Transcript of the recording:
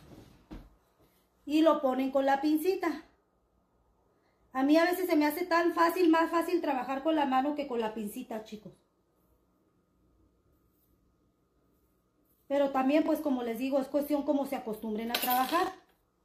Y lo ponen con la pincita. A mí a veces se me hace tan fácil, más fácil trabajar con la mano que con la pincita, chicos. Pero también, pues como les digo, es cuestión cómo se acostumbren a trabajar.